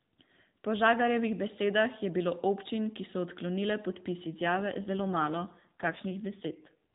Po Žagarjevih besedah je bilo občin, ki so odklonile podpis izjave, zelo malo, kakšnih deset.